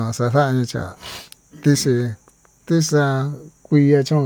xaxani chá tixii tixa'á kuiá chonka.